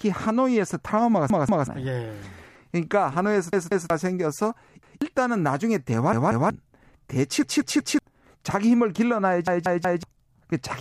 하노이에서 트라우마가 생겼잖아요. 예. 그러니까 하노이에서 트라우마가 생겨서 일단은 나중에 대화를 하든 대치로 가든 자기 힘을 길러놔야지 유리하다. 그 자기